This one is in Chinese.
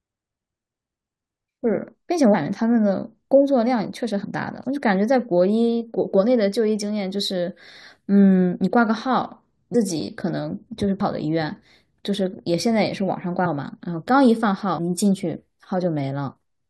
是，并且我感觉他们的工作量也确实很大的，我就感觉在国医国国内的就医经验就是，嗯，你挂个号，你自己可能就是比好的医院，就是也现在也是网上挂号嘛，然后刚一放号，你一进去号就没了。